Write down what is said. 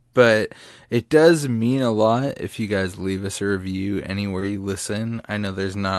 but it does mean a lot if you guys leave us a review anywhere you listen. I know there's not